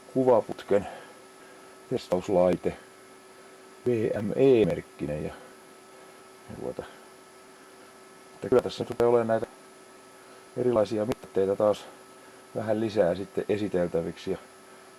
kuvaputken testauslaite, VME-merkkinen ja, ja tuota. Että kyllä tässä nyt olemaan näitä erilaisia mitteitä taas vähän lisää sitten esiteltäviksi ja